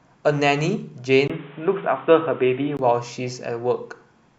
a Danny Jane looks after her baby while she is at work